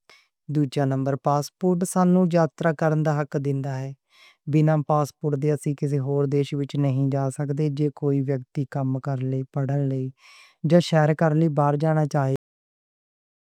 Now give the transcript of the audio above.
دوجا number passport سانوں یاترا کرن دا حق دیندا اے، بناں پاسپورٹ اسی کسے ہور دیش وچ نئیں جا سکدے۔ جے کوئی ویکتی کم لئی، پڑھائی لئی یاں سیر کرن لئی باہر جانا چاہندا